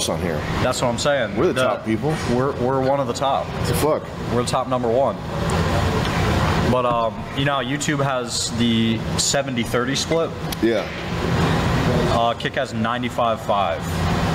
on here. That's what I'm saying. We're the, the top people. We're, we're one of the top. The fuck. We're the top number one. But um, you know, YouTube has the 70-30 split. Yeah. Uh, Kick has 95-5.